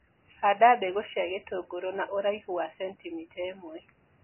Handa mbegũ cia gĩtũngũrũ na ũraihu wa centimita ĩmwe.